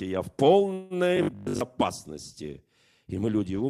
и я в полной безопасности. И мы, люди